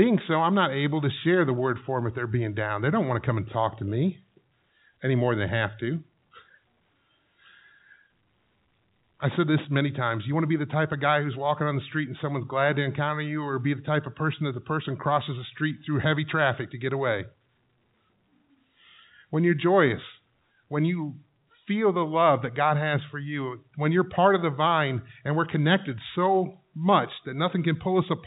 being so, I'm not able to share the word for them if they're being down. They don't want to come and talk to me any more than they have to. I said this many times. You want to be the type of guy who's walking on the street and someone's glad to encounter you, or be the type of person that the person crosses the street through heavy traffic to get away? When you're joyous, when you feel the love that God has for you when you're part of the vine and we're connected so much that nothing can pull us